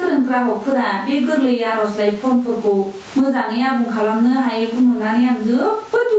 गोरों ग्राहकफोरा बे गोरलै आर'जलाइ फर्मफोरखौ मोजाङै आबुं खालामनो हायैखौ नुनानै आं जोबोद